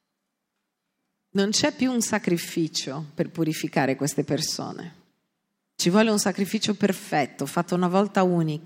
Non c'è più un sacrificio per purificare queste persone. Ci vuole un sacrificio perfetto, fatto una volta unica,